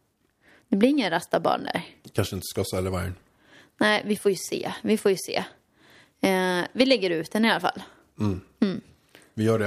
Det blir ingen rasta barn där. Kanske inte ska sälja vargen. Nej, vi får ju se. Vi får ju se. Eh, vi lägger ut den i alla fall. Mm. Mm. Vi gör